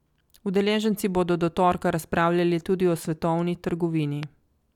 Udeleženci bodo do torka razpravljali tudi o svetovni trgovini.